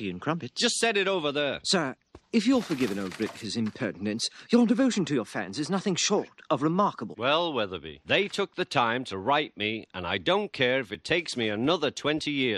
tea and crumpets. Just said it over there. Sir, if you'll forgive an old Brit his impertinence, your devotion to your fans is nothing short of remarkable. Well, Weatherby, they took the time to write me, and I don't care if it takes me another 20 years.